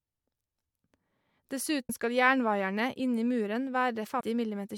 Dessuten skal jernvaierne inni muren være 50 mm